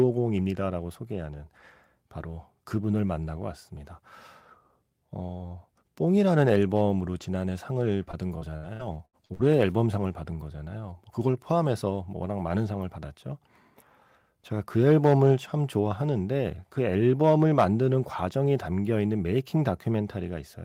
250입니다. 라고 소개하는 바로 그분을 만나고 왔습니다. 어, 뽕이라는 앨범으로 지난해 상을 받은 거잖아요. 올해 앨범상을 받은 거잖아요. 그걸 포함해서 뭐 워낙 많은 상을 받았죠. 제가 그 앨범을 참 좋아하는데 그 앨범을 만드는 과정이 담겨 있는 메이킹 다큐멘터리가 있어요.